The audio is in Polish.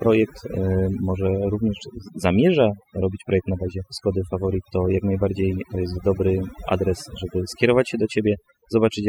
projekt, e, może również zamierza robić projekt na bazie Skody Favorit, to jak najbardziej to jest dobry adres, żeby skierować się do Ciebie, zobaczyć